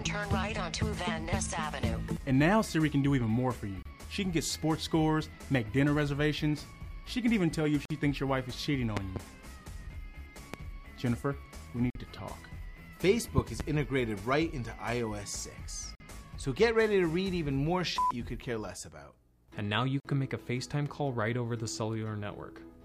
turn right onto Van Ness Avenue. And now Siri can do even more for you. She can get sports scores, make dinner reservations. She can even tell you if she thinks your wife is cheating on you. Jennifer, we need to talk. Facebook is integrated right into iOS 6. So get ready to read even more shit you could care less about. And now you can make a FaceTime call right over the cellular network.